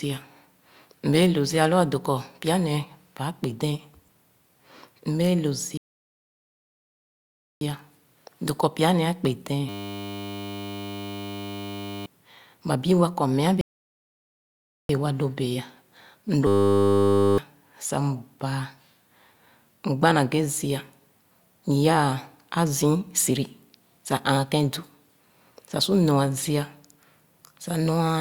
zi’a. M’bee lō zi’a lō adōō kɔ pya hēē baa kpodɛ̄n. M’bee lō zi’a dōō kɔ pya hēē ākpedɛ̄n ba bib wa kɔ meh ābēē wa lō bēē’a. M’lō sah m’bāā. M’gba na ghe zi’a m’yaa azii siri sah nāa jēn du sah su lō, a zi’ā. Sah lō’a,